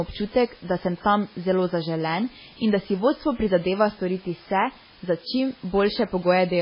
občutek, da sem tam zelo zaželen in da si vodstvo prizadeva storiti vse za čim boljše pogoje